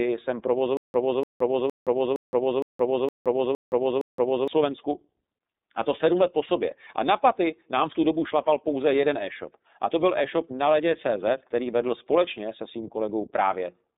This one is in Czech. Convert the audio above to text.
jsem provozoval Slovensku. A to sedm let po sobě. A na paty nám v tu dobu šlapal pouze jeden e-shop. A to byl e-shop na ledě.cz, který vedl společně se svým kolegou právě